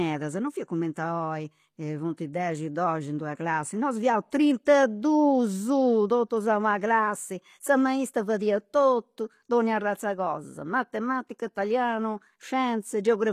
medas, non fiat cumenti a oi, funt dexi o doxi in d'una classi, nosu fiaus trintadus, totus a una classi, sa maistra fadiat totu, donnia arratz'e cosa, matematica italiano scienze